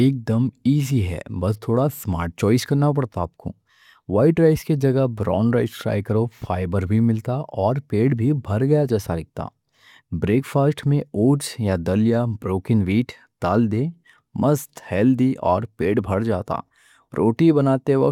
ایک دم ایزی ہے، بس تھوڑا سمارٹ چوئس کرنا پڑتا آپ کو۔ وائٹ رائس کی جگہ براؤن رائس ٹرائی کرو، فائبر بھی ملتا اور پیٹ بھی بھر گیا جیسا لگتا۔ بریک فاسٹ میں اوٹس یا دلیا، بروکن ویٹ ڈال دیں، مست ہیلدی اور پیٹ بھر جاتا۔ روٹی بناتے وقت